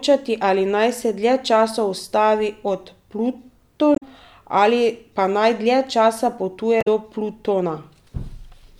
ali naj se dlje časa ustavi ob Plutonu ali pa naj dlje časa potuje do Plutona.